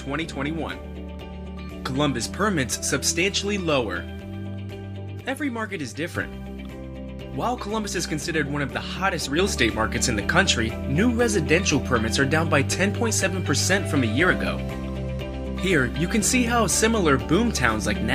2021. Columbus permits substantially lower. Every market is different, while Columbus is considered one of the hottest real estate markets in the country, new residential permits are down by 10.7% from a year ago. Here, you can see how similar boom towns like